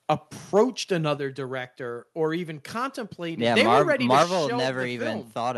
approached another director or even contemplated. Yeah, they Mar- were ready Marvel never even film. thought